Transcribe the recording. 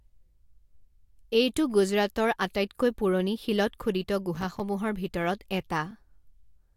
এইটো গুজৰাটৰ আটাইতকৈ পুৰণি শিলত খোদিত গুহাসমূহৰ ভিতৰত এটা।